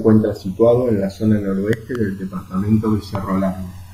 encuentra situado en la zona noroeste del departamento de Cerro Largo.